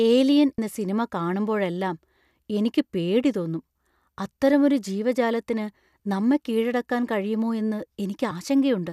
"Alien" എന്ന സിനിമ കാണുമ്പോഴെല്ലാം എനിക്ക് പേടി തോന്നും. അത്തരമൊരു ജീവജാലത്തിന് നമ്മെ കീഴടക്കാൻ കഴിയുമോ എന്ന് എനിക്ക് ആശങ്കയുണ്ട്.